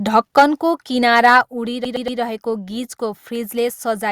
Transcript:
ढक्कनको किनारा उडिरहेको गिजको फ्रिजले